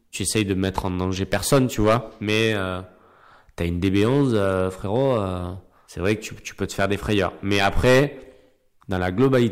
tu essayes de mettre en danger personne, tu vois. Mais euh, t'as une DB11, euh, frérot, euh, c'est vrai que tu, tu peux te faire des frayeurs. Mais après, dans la globalité,